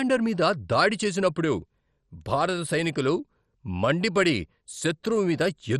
commander మీద దాడి చేసినప్పుడు భారత సైనికులు మండిపడి శత్రువు మీద